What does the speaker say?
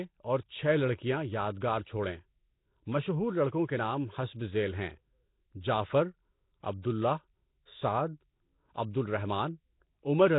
اور چھ لڑکیاں یاد گار چھوڑیں۔ مشہور لڑکوں کے نام حسب ذیل ہیں: Jafar, Abdullah, Saad, Abdur Rahman, عمر